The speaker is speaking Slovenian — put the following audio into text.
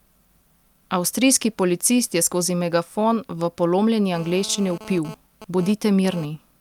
Avstrijski policist je skozi megafon v polomljeni angleščini vpil: 'Bodite mirni!